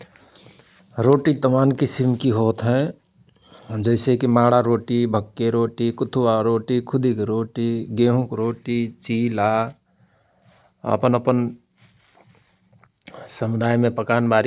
रोटी तमान किसिमके होत हय । जैसे कि माणा रोटी, भक्के रोटी, कुथुवा रोटी, खुदिक रोटी, गेहुँक रोटी, चिला । अपन–अपन समुदायमे पकान बारे